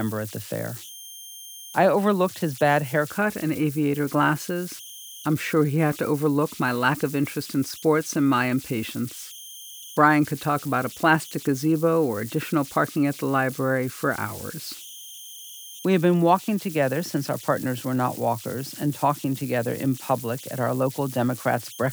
at the fair. I overlooked his bad haircut and aviator glasses. I'm sure he had to overlook my lack of interest in sports and my impatience. Brian could talk about a plastic gazebo or additional parking at the library for hours. We have been walking together since our partners were not walkers and talking together in public at our local Democrats'